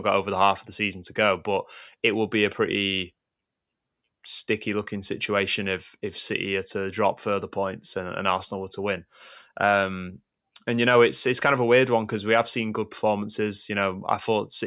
got over the half of the season to go, but it will be a pretty sticky looking situation if if City are to drop further points and, and Arsenal were to win. Um, and you know, it's it's kind of a weird one because we have seen good performances. You know, I thought City